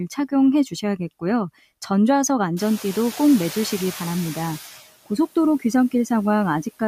착용해 주셔야겠고요. 전좌석 안전띠도 꼭 매주시기 바랍니다. 고속도로 귀성길 상황 아직까지